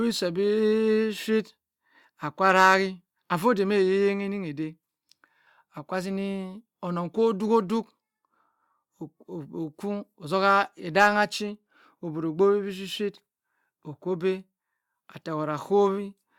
seh bi shi akwa rahi auoh demeh ehaa yangh ini deh akwa zini onong ko duohduk okwu ozoha edernghachi obro, gbowi bi shi oko beh ah terword ah kowi